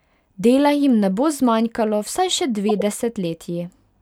Dela jim ne bo zmanjkalo vsaj še dve desetletji.